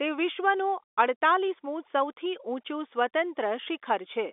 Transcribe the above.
તે વિશ્વનું અડતાલીસમું સૌથી ઊંચું સ્વતંત્ર શિખર છે.